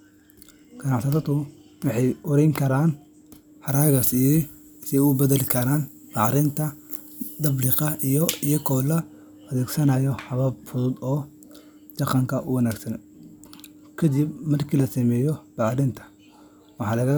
Ganacsatadu waxay ururin karaan haraagaas oo ay u beddeli karaan bacrinta dabiiciga ah iyadoo la adeegsanayo habab fudud oo deegaanka u wanaagsan. Kadib marka la sameeyo bacrinta, waxaa lagu